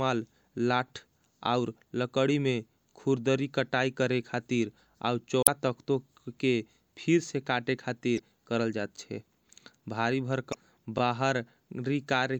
लठ। और लकड़ी में खूरदरी कटाई करे खातीर और चोड़ा तकतों। के फीर से काटे खातीर करल जाथ छे भारी भर बाहर री। कार